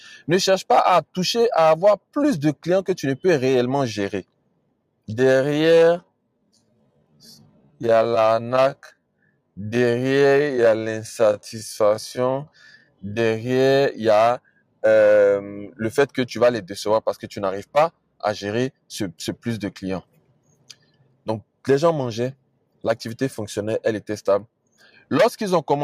Ne cherche pas à toucher, à avoir plus de clients que tu ne peux réellement gérer. Derrière, il y a l'arnaque, derrière, il y a l'insatisfaction, derrière, il y a euh, le fait que tu vas les décevoir parce que tu n'arrives pas à gérer ce, ce plus de clients. Donc, les gens mangeaient, l'activité fonctionnait, elle était stable. Lorsqu'ils ont commencé